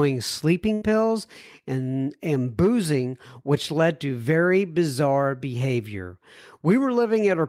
sleeping pills and, and boozing, which led to very bizarre behavior. We were living at her